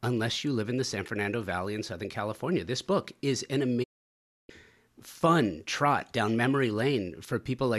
unless you live in the San Fernando Valley in Southern California. This book is an amazing, fun trot down memory lane for people like